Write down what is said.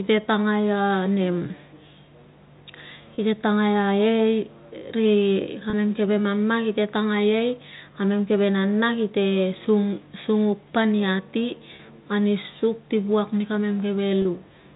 kite tangai a nem, kite tangai a ei, ri kamem keve mama kite tanga ei, kamem keve nana kite sung sunguk pan i ati ani suk ti wuak ni kamem keve lu,